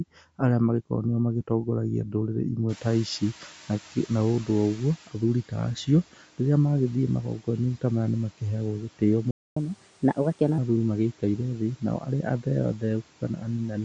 arĩa magĩkoragwo nĩo magĩtongoragia ndũrĩrĩ imwe ta ici. Na nĩ ũndũ wa ũguo athuri ta acio rĩrĩa magĩthiĩ magongaona-inĩ ta maya nĩ makĩheagwo gĩtĩo mũno, na ũgakĩona athuri magĩikaire thĩ. Nao arĩa atheotheũku kana aninanini